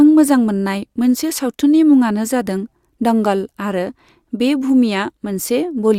मोजां मोननाय मोनसे सावथुननि मुङानो जादों दंगल आरो बे मुभिआ मोनसे